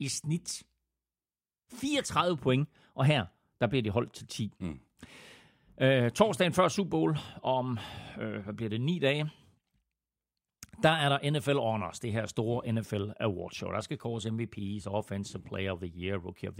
i snit. 34 point, og her der bliver de holdt til 10. Mm. Øh, torsdagen før Super Bowl, om øh, hvad bliver det, 9 dage, der er der NFL Honors, det her store NFL Award Show. Der skal kåres MVP's, Offensive Player of the Year, Rookie of